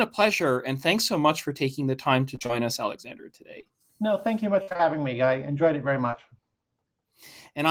a pleasure, and thanks so much for taking the time to join us, Alexander, today. No, thank you much for having me. I enjoyed it very much. And